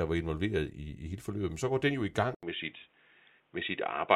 var involveret i, i hele forløbet. Men så går den jo i gang med sit, med sit arbejde,